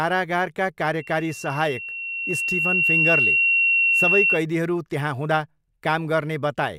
कारागारका कार्यकारी सहायक स्टिफन फिङ्गरले सबै कैदीहरू त्यहाँ हुँदा काम गर्ने बताए।